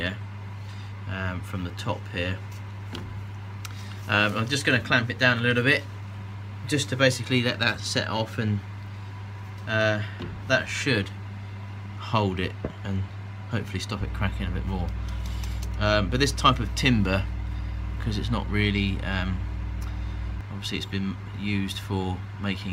um, from the top here. Um, I'm just going to clamp it down a little bit just to basically let that set off and uh, that should hold it and hopefully stop it cracking a bit more um, but this type of timber because it's not really um, obviously it's been used for making